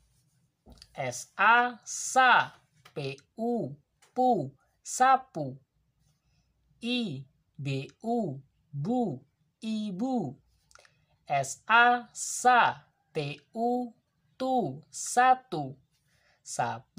SA p PU pu, sapu. I BU bu, ibu. SA t u satu, satu. Sapu,